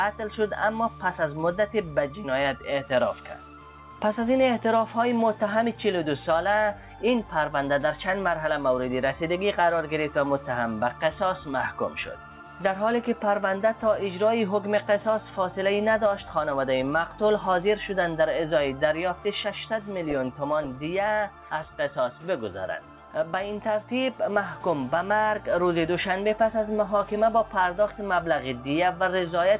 قتل شد اما پس از مدت به جنایت اعتراف کرد پس از این اعتراف های متهم 42 ساله این پرونده در چند مرحله مورد رسیدگی قرار گرفت و متهم به قصاص محکوم شد در حالی که پرونده تا اجرای حکم قصاص فاصله ای نداشت خانواده مقتول حاضر شدند در ازای دریافت 600 میلیون تومان دیه از قصاص بگذارند به این ترتیب محکوم به مرگ روز دوشنبه پس از محاکمه با پرداخت مبلغ دیه و رضایت